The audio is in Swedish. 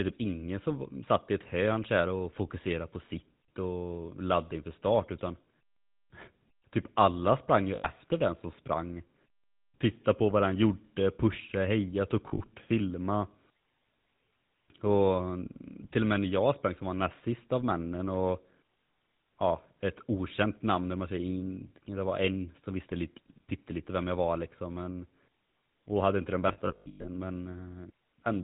typ ingen som satt i ett hörn så här och fokuserade på sitt och laddade inför start utan typ alla sprang ju efter den som sprang. Titta på vad den gjorde, pusha, heja, tog kort, filma. Och till och med när jag sprang som var näst sist av männen och ja, ett okänt namn när man säger in, det var en som visste lite, pyttelite vem jag var liksom men och hade inte den bästa tiden men eh, ändå